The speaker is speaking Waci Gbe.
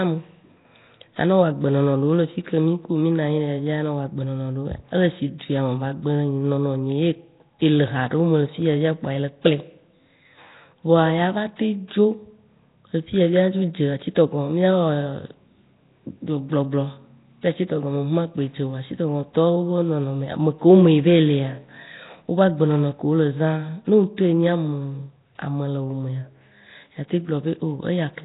me, ya nɔ wɔ agbenɔnɔ, ɖe le fike mì ku wo mì nanyi le ya via, ya nɔ wɔ agbenɔnɔ ɖewo, ele sie dzu ya me ba gbenɔnɔ enyi ye ele ya ɖewo me le fiya via kpoa ele kplɛ. Vɔa ya va teŋ dzo le fiya via adzo dze atitɔ̃ŋgɔ me be mɔ, mìawɔ gbe atitɔ̃gɔ me tɔwo be nɔnɔme, amekewo me ye va yi lea, wo be agbenɔnɔ ko le zã, ne wò ŋtɔ nye ame, ame le wò mea, atem gblɔ be eya ke